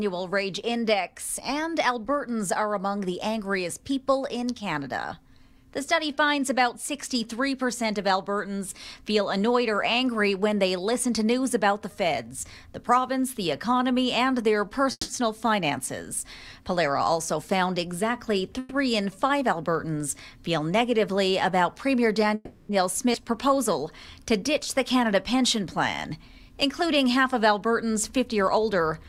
annual Rage Index, and Albertans are among the angriest people in Canada. The study finds about 63% of Albertans feel annoyed or angry when they listen to news about the feds, the province, the economy, and their personal finances. Pollara also found exactly three in five Albertans feel negatively about Premier Danielle Smith's proposal to ditch the Canada Pension Plan, including half of Albertans 50 or older